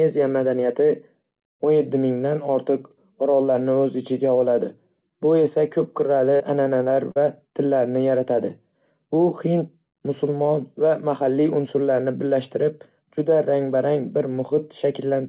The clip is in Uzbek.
madaniyati o'n yetti mingdan ortiq orollarni o'z ichiga oladi, bu esa ko'p qirrali an'analar va tillarni yaratadi. U hind, musulmon va mahalliy unsurlarni birlashtirib, juda rang-barang bir muhit shakllantiradi.